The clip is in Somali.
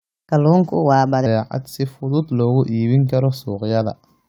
Kalluunku waa badeecad si fudud loogu iibin karo suuqyada.